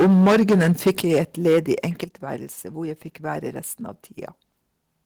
Om morgenen fikk jeg et ledig enkeltværelse hvor jeg fikk være resten av tida.